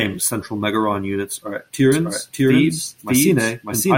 famous central megaron units are at Tiryns, Thebes, Mycenae, and